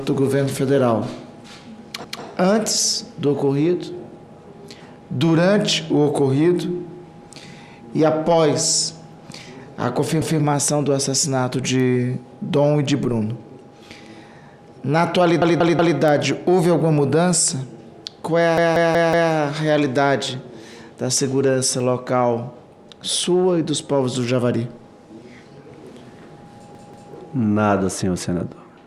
do governo federal antes do ocorrido, durante o ocorrido e após a confirmação do assassinato de Dom e de Bruno. Na atualidade, houve alguma mudança? Qual é a realidade da segurança local sua e dos povos do Javari? Nada, senhor senador.